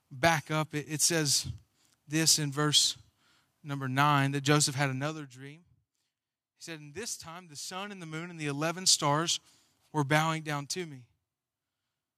back up. It, it says this in verse number nine that Joseph had another dream. He said, And this time the sun and the moon and the 11 stars were bowing down to me.